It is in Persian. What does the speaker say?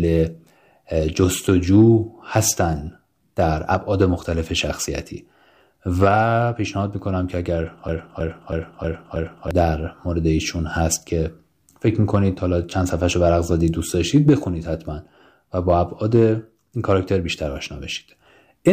جستجو هستن در ابعاد مختلف شخصیتی و پیشنهاد میکنم که اگر حالا در مورد ایشون هست که فکر میکنید حالا چند صفحه رو ورق زدید دوست داشتید بخونید حتما و با ابعاد این کاراکتر بیشتر آشنا بشید